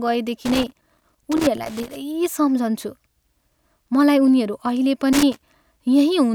गएदेखि नै उनीहरूलाई धेरै सम्झन्छु। मलाई उनीहरू अहिले पनि यहीँ